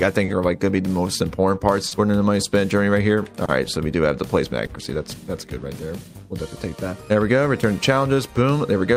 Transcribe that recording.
I think are like going to be the most important parts. for are the money spent journey right here. All right, so we do have the placement accuracy. That's that's good right there. We'll definitely take that. There we go. Return to challenges. Boom. There we go.